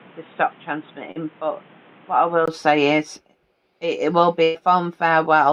they stopped transmitting, but what I will say is, it, it will be a fond farewell